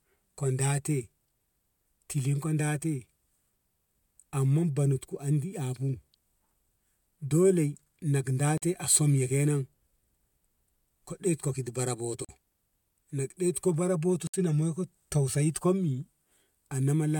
kai ko la lamba ka da te tilin ko da te amma bonen an eh bu dole nak da te a som ya kenan ka dawut ka kiti bara boto nat nawa bara boto boto sina nei ko tausayin kom i a lama la